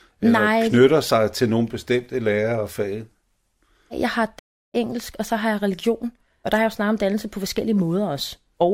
eller Nej. knytter sig til nogle bestemte lærere og fag? Jeg har engelsk, og så har jeg religion. Og der har jeg jo snakket om dannelse på forskellige måder også. Og